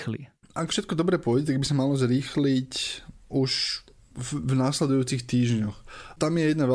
Ak všetko dobre pôjde, tak by sa malo zrýchliť už v, v následujúcich týždňoch. Tam je jedna